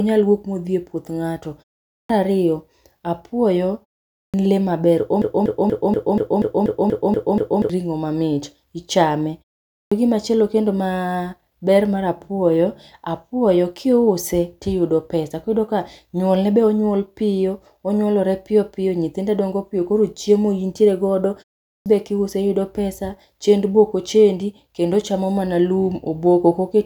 onyal wuok modhi e puoth ng'ato. ariyo, apuoyo lee maber, ring'o mamit. Ichame. gimachielo kendo ma ber mar apuoyo, apuoyo kiuse, tiyudo pesa. Koro iyudo ka nyuolne be onyuol piyo, onyuolore piyo piyo, nyithinde dongo piyo, koro chiemo intiere godo, be kiuse iyudo pesa, chendo be ok ochendi. Kendo ochamo mana lum, oboke, ok oketi